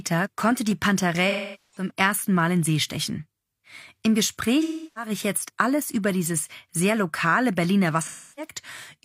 später konnte die Panterei ersten Mal in See stechen. Im Gespräch ich jetzt alles über dieses sehr lokale Berliner Wasserprojekt,